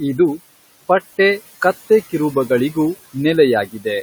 ಇದು ಪಟ್ಟೆ ಕತ್ತೆಕಿರುಬಗಳಿಗೂ ನೆಲೆಯಾಗಿದೆ.